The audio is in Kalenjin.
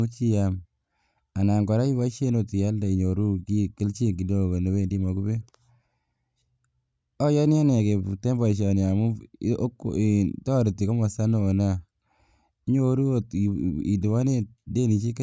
imuchi iam anan koraa iboisheni ot ialde inyorunen keljin kidogo newendii en mokubet. Oyoni inee en boishoni amun toreti komsto neo nia inyoruu okot iliponen tenishek